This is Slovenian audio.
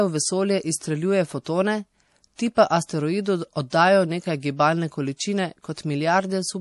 v vesolje izstreljuje fotone, ti pa asteroidu oddajo nekaj gibalne količine kot milijarde